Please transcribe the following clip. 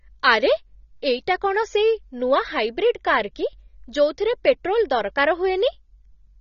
ଆରେ! ଏଇଟା କ'ଣ ସେଇ ନୂଆ ହାଇବ୍ରିଡ୍ କାର୍ କି ଯୋଉଥିରେ ପେଟ୍ରୋଲ୍ ଦରକାର ହୁଏନି ?